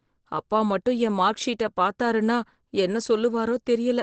அப்பா மட்டும் என் மார்க் ஷீட்ட பார்த்தாருன்னா என்ன சொல்லுவாரோ தெரியல.